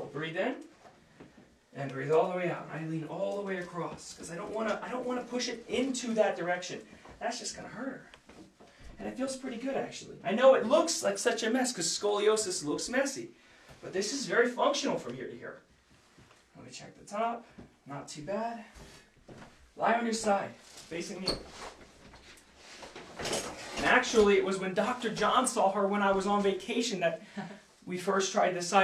Breathe in and breathe all the way out. I lean all the way across because I don't want to. I don't want to push it into that direction. That's just gonna hurt her. And it feels pretty good actually. I know it looks like such a mess because scoliosis looks messy. But this is very functional from here to here. Let me check the top. Not too bad. Lie on your side, facing me. And actually, it was when Dr. John saw her when I was on vacation that we first tried this side